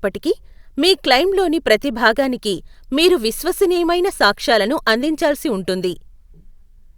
మీ క్లెయిమ్లోని ప్రతి భాగానికి మీరు విశ్వసనీయమైన సాక్ష్యాలను అందించాల్సి ఉంటుంది.